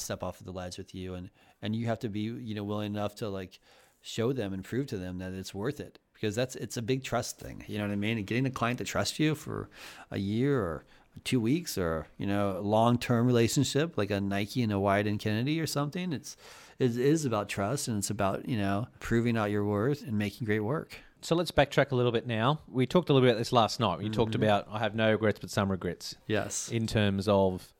step off of the ledge with you, and and you have to be you know willing enough to like show them and prove to them that it's worth it because that's it's a big trust thing. You know what I mean? And getting a client to trust you for a year or two weeks or you know long term relationship like a Nike and a Wieden and Kennedy or something. It's it is about trust and it's about you know proving out your worth and making great work. So let's backtrack a little bit now. We talked a little bit about this last night. We mm-hmm. talked about I have no regrets but some regrets. Yes. In terms of